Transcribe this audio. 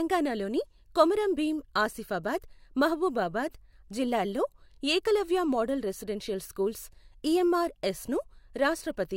తెలంగాణలోని కొమురం భీం ఆసిఫాబాద్, మహబూబాబాద్ జిల్లాల్లో Eklavya model residential schools EMR S ను రాష్ట్రపతి